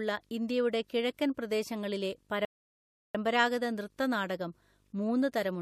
ഇന്ത്യയുടെ കിഴക്കൻ പ്രദേശങ്ങളിലെ പരമ്പരാഗത നൃത്ത നാടകം മൂന്ന് തരമുണ്ട്.